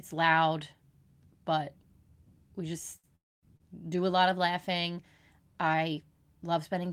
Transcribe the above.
It's loud, but we just do a lot of laughing. I love spending